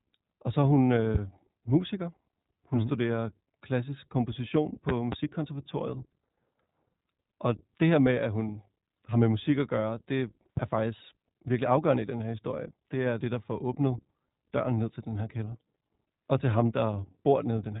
Og så er hun øh, musiker. Hun mm-hmm. studerer klassisk komposition på Musikkonservatoriet. Og det her med, at hun har med musik at gøre, det er faktisk virkelig afgørende i den her historie. Det er det, der får åbnet døren ned til den her kælder. Og til ham, der bor ned i den her